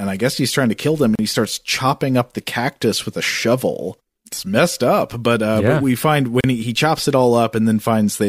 and I guess he's trying to kill them and he starts chopping up the cactus with a shovel it's messed up, but, uh, yeah. but we find when he, he chops it all up and then finds they've